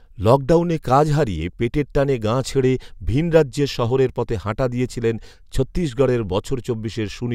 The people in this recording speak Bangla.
লকডাউনে কাজ হারিয়ে পেটের টানে গাঁ ছেড়ে ভিনরাজ্যের শহরের পথে হাঁটা দিয়েছিলেন ছত্তিশগঢ়ের বছর চব্বিশের সুনীতা